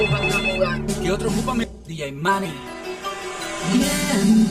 ocupa ¿Qué otro ocupa mi DJ Manny.